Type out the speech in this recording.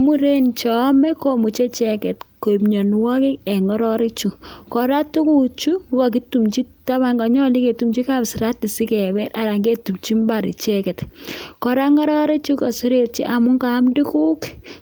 muren che ome komuche icheget koib mianwogik en ng'ororechu. Kora tuguchu kogokitumchi taban konyolu kitumchi kapsirati sikebel anan ketumchi mbar icheget. Kora ng'ororechu ko kaseretyo amun kaam tuguk